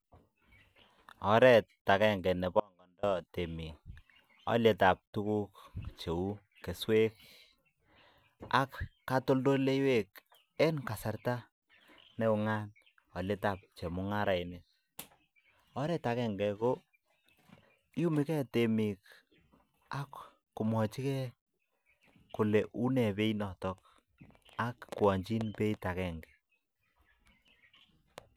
Oret akenge ne pongondoi temik olietab tukuk cheu keswek ak katoldoleiwek en kasarta ne ungat alietab chemungarainik, oret akenge ko iyumekei temik ak komwochikei kole une beinotok ak koanchin beit akenge,